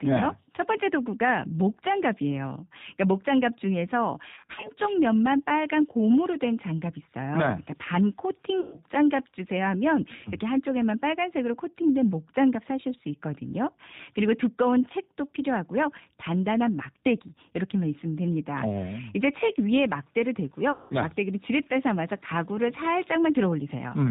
네. 첫 번째 도구가 목장갑이에요. 그러니까 목장갑 중에서 한쪽 면만 빨간 고무로 된 장갑 있어요. 네. 그러니까 반 코팅 목장갑 주세요. 하면 이렇게 한쪽에만 빨간색으로 코팅된 목장갑 사실 수 있거든요. 그리고 두꺼운 책도 필요하고요. 단단한 막대기 이렇게만 있으면 됩니다. 어. 이제 책 위에 막대를 대고요. 네. 막대기를 지렛대 삼아서 가구를 살짝만 들어 올리세요. 음.